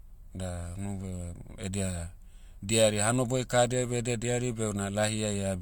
da nube, edia, diari. Hanoboi kahadiai beh edia diari beh una lahi'ai eabim.